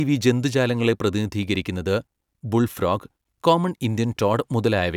ജന്തുജാലങ്ങളെ പ്രതിനിധീകരിക്കുന്നത് bullfrog, common Indian toad മുതലായവയാണ്.